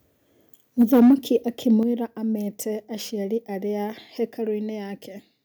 Mũthamaki akĩmwĩra amete aciari arĩ a hekarũinĩ yake.